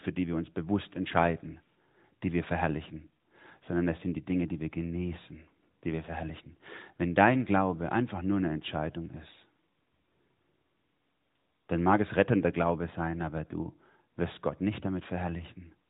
für die wir uns bewusst entscheiden, die wir verherrlichen, sondern es sind die Dinge, die wir genießen, die wir verherrlichen. Wenn dein Glaube einfach nur eine Entscheidung ist, dann mag es rettender Glaube sein, aber du wirst Gott nicht damit verherrlichen,